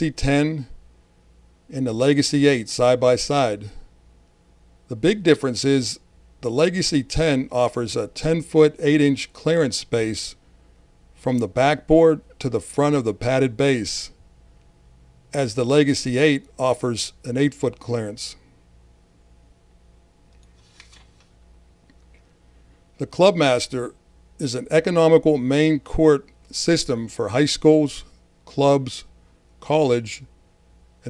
10 and the Legacy 8 side by side. The big difference is the Legacy 10 offers a 10 foot 8 inch clearance space from the backboard to the front of the padded base, as the Legacy 8 offers an 8 foot clearance. The Clubmaster is an economical main court system for high schools, clubs, college,